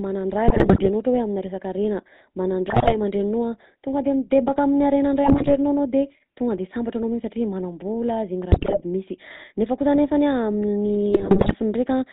manandraha ray aman-drenao ohatra hoe amin'ny resaka harena manandraha ray aman-drenao a tonga de midebaka amin'ny harenan'ny ray aman-drenao enao de tonga de sambatra anao amin'iny satria hoe manam-bola zegny raha jiaby misy, nefa kosa nefany amin'ny lafiny raika